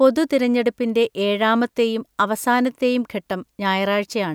പൊതുതിരഞ്ഞെടുപ്പിൻ്റെ ഏഴാമത്തെയും, അവസാനത്തെയും ഘട്ടം ഞായറാഴ്ച ആണ്.